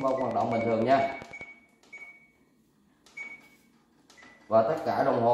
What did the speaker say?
vào hoạt động bình thường nha và tất cả đồng